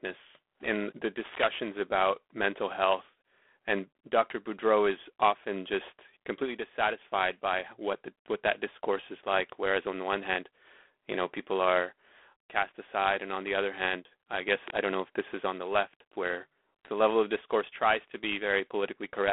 in the discussions about mental health. And Dr. Boudreau is often just completely dissatisfied by what the, what that discourse is like. Whereas on the one hand, you know, people are cast aside, and on the other hand, I guess I don't know if this is on the left where the level of discourse tries to be very politically correct,